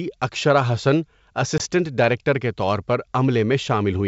Akshara Haasan assistant director کے طور پر عملے میں شامل ہوئیں۔